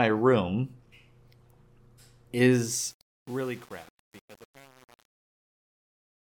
my room is really crap because apparently when I was gone at school,